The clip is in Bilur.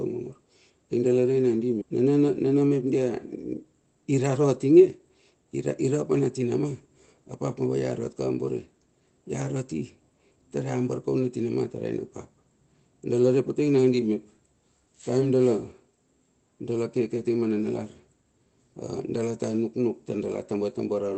ongogor. Ai dala rei nandi mep, nana mep dia irara atinge, ira pa na tinama. Apap irue ia rat ka bore, ia rat i. tar ia iambar kaun na tinama taur aena pap. Dala re potei nandi mep, taem dala keke atinge ma nanalar. Dala ta nuknuk tar dala ta tamba